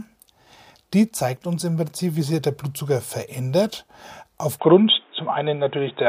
die zeigt uns im Prinzip, wie sich der Blutzucker verändert. Aufgrund zum einen natürlich